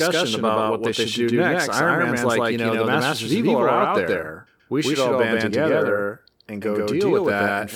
discussion about what they should do next. Iron Man's like, you know, the Masters of Evil are out there. We should all band together and go deal with that